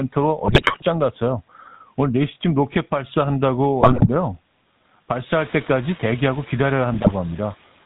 우주센터로 어제 출장 갔어요. 오늘 4시쯤 로켓 발사한다고 하는데요. 발사할 때까지 대기하고 기다려야 한다고 합니다.